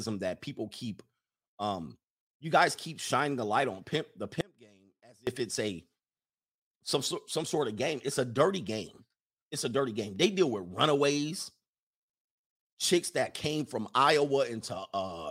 that people keep um you guys keep shining the light on pimp the pimp if it's a some some sort of game. It's a dirty game. It's a dirty game. They deal with runaways, chicks that came from Iowa into uh